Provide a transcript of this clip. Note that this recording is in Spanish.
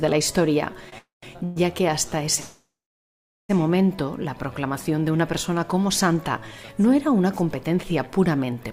de la historia, ya que hasta ese momento la proclamación de una persona como santa no era una competencia puramente